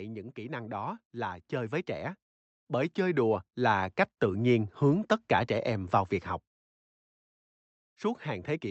những kỹ năng đó là chơi với trẻ bởi chơi đùa là cách tự nhiên hướng tất cả trẻ em vào việc học suốt hàng thế kỷ qua